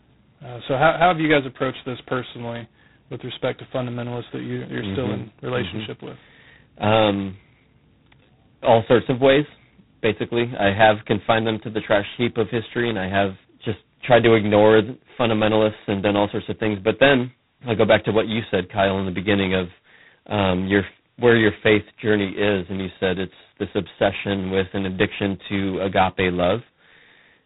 uh, so how, how have you guys approached this personally with respect to fundamentalists that you, you're still mm-hmm. in mm-hmm. relationship mm-hmm. with? Um, all sorts of ways. Basically, I have confined them to the trash heap of history, and I have just tried to ignore fundamentalists and done all sorts of things. But then I go back to what you said, Kyle, in the beginning of um, your where your faith journey is, and you said it's this obsession with an addiction to agape love,